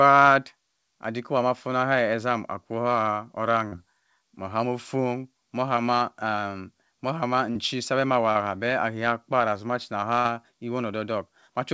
kpart adikop afun a ezam akwu ha orangha abah hamifon monama nchi esaweh meg wah kpart asima acheba hah ewone edwok odok ma cho